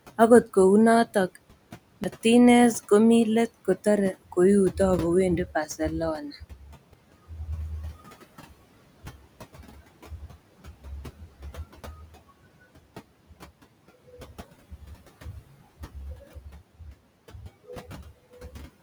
Akot kunatok, Martinez komi let kotare koiuto kowendi Barcelona.